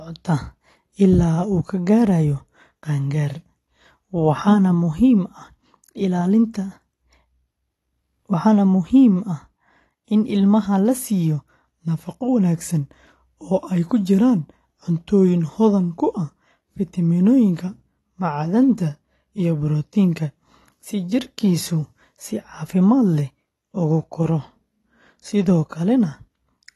socota illaa uu ka gaarayo qaangaar, waxaana muhiim ah in ilmaha la siiyo nafaqo wanaagsan oo ay ku jiraan cuntooyin hodan ku ah fiitamiinooyinka, macdanta iyo borotiinka, si jidhkiisu si caafimaad leh ugu koro, sidoo kalena